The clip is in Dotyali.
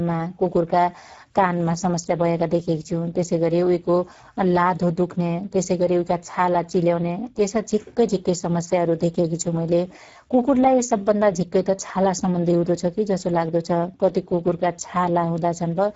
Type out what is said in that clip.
कुकुरका काममा समस्या देख्याकी छु । त्यसैगरी उइको लाधो दुख्न्या त्यसैगरी उइका छाला चिल्याउन्या त्यसा झीक्कै झीक्कै समस्याहरु धेक्याकी छु मुइले । कुकुरलाई सबै भन्दा झीक्कै त छाला सम्बन्धि हुदो छकि जसो लाग्दो छ । कति कुकुरका छाला हुदा छन प